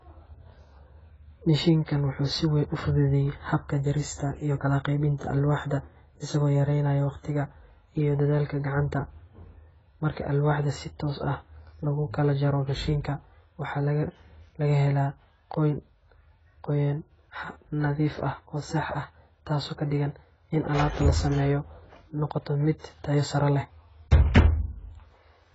Mishiinkan wuxuu si weyn u fududeeyaa habka jarista iyo kala qaybinta alwaaxda, isagoo yareynaya waqtiga iyo dadaalka gacanta. Marka alwaaxda si toos ah loogu kala jaro mishiinka, waxaa la helaa goyn nadiif ah oo sax ah, taasoo ka dhigan in alaabta la sameynayo ay noqoto mid tayo sare leh.